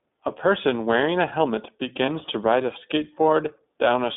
A person wearing a helmet begins to ride a skateboard down a